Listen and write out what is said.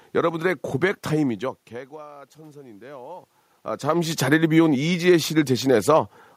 여러분들의 고백 타임이죠. 개과천선인데요. 아, 잠시 자리를 비운 이지혜 씨를 대신해서